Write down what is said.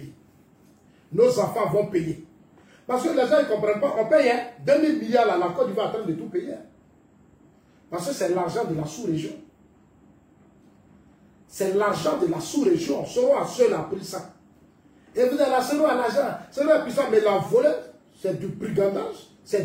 Nos enfants vont payer. Parce que les gens ne comprennent pas. On paye 2000 hein, milliards à la Côte d'Ivoire en train de tout payer. Hein. Parce que c'est l'argent de la sous-région. C'est l'argent de la sous-région. Soro seul a pris ça. Et vous allez, Soro à l'argent. C'est a ça, mais la voleuse, c'est du brigandage, c'est